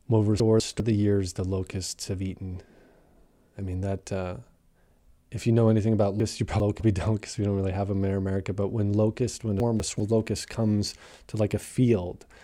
will restore the years the locusts have eaten. I mean, that, uh, if you know anything about locusts, you probably don't because we don't really have them in America. But when locust, when a swarm of locusts comes to like a field,